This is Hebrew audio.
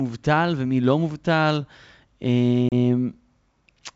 מובטל ומי לא מובטל. אה,